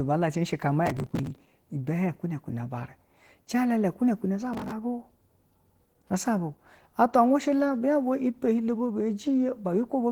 be lace ɛshe ka ma yaga ukuribi ibe hwayi i kune kune ba re. Jalala ikune kune zha ba ganagwo zha sho bo o atwa gushi la bi nyaba ɛpi o hilo bwa mbe jiye biyekwo ibwu